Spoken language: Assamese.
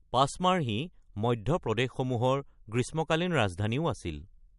পচমাৰ্হীয়ে মধ্য প্ৰদেশসমূহৰ গ্ৰীষ্মকালীন ৰাজধানীও আছিল।